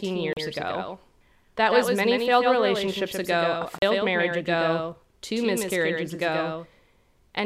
19 years ago. That was many failed relationships ago, a failed marriage ago, two miscarriages ago, and